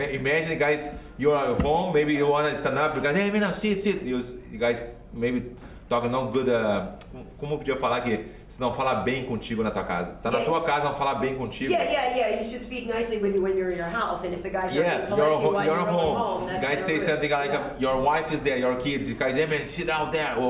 imagine guys, you are at home, maybe you want to stand up, because, hey, man, sit, sit. you guys, maybe talk no good. Uh, como eu podia falar que se não falar bem contigo na tua casa? Tá yeah. na tua casa, não falar bem contigo. Yeah, yeah, yeah. You should speak nicely with you when you're in your house, and if the guys yes, your, you your, your home. home guys say good. something like yeah. your wife is there, your kids. You guys, hey man, sit down there. Or